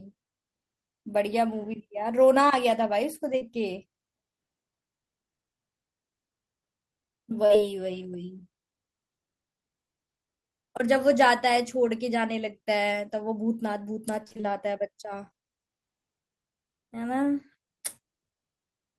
बढ़िया मूवी थी यार रोना आ गया था भाई उसको देख के वही वही वही और जब वो जाता है छोड़ के जाने लगता है तब वो भूतनाथ भूतनाथ चिल्लाता है बच्चा है ना